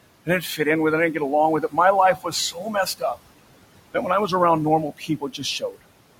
that didn't fit in with, I didn't get along with. It. My life was so messed up that when I was around normal people just showed.